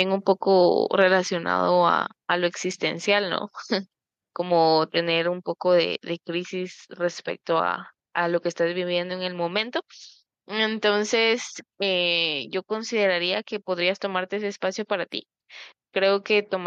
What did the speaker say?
un poco relacionado a, a lo existencial, ¿no? Como tener un poco de, de crisis respecto a... a lo que estás viviendo en el momento. Entonces, eh, yo consideraría que podrías tomarte ese espacio para ti Creo que tomarte